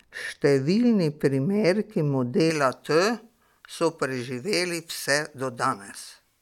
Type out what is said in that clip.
Številni primerki modela T so preživeli vse do danes.